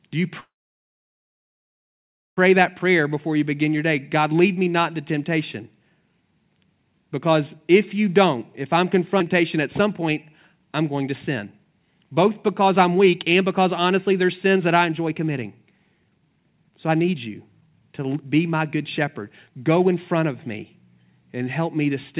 Do you pray that prayer before you begin your day? God, lead me not into temptation. Because if you don't, if I'm confronted temptation at some point, I'm going to sin, both because I'm weak and because honestly there's sins that I enjoy committing. So I need you to be my good shepherd. Go in front of me and help me to stick